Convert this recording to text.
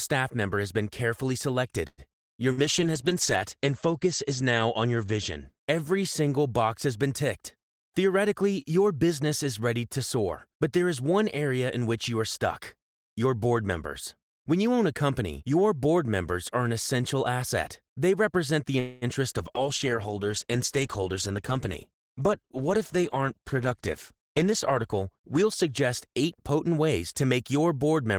staff member has been carefully selected. Your mission has been set, and focus is now on your vision. Every single box has been ticked. Theoretically, your business is ready to soar, but there is one area in which you are stuck your board members. When you own a company, your board members are an essential asset. They represent the interest of all shareholders and stakeholders in the company. But what if they aren't productive? In this article, we'll suggest eight potent ways to make your board